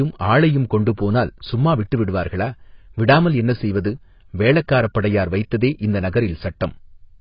ஆளையும் கொண்டு போனால் சும்மா விட்டு விடுவார்களா விடாமல் என்ன செய்வது வேளக்காரப் படையார் வைத்ததே இந்த நகரில் சட்டம்.